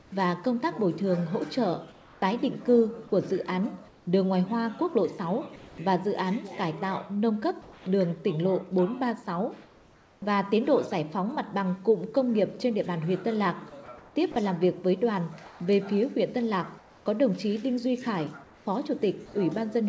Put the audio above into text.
và công tác bồi thường hỗ trợ tái định cư của dự án đường ngoài hoa quốc lộ 6 và dự án cải tạo nâng cấp đường tỉnh lộ 436 và tiến độ giải phóng mặt bằng cụm công nghiệp trên địa bàn huyện Tân Lạc. Tiếp và làm việc với đoàn về phía huyện Tân Lạc có đồng chí Đinh Duy Khải, Phó Chủ tịch Ủy ban dân